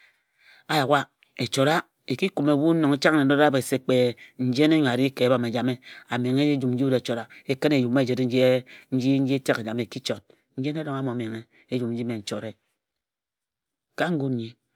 a yugha e chora. E ki kubhe ebhu nong chang e nora mme se njene nyo a ri ka ebhom eja me a menghe ejum nji wut e chora. E kǝn eyum ejǝre nji etek ejame e ki chot njene erong a mo menghe ejum nji mme n chore. Ka ngun nnyi